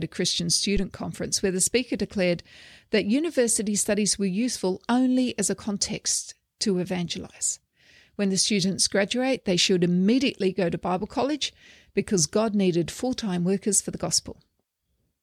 a Christian student conference where the speaker declared that university studies were useful only as a context to evangelize. When the students graduate, they should immediately go to Bible college because God needed full time workers for the gospel.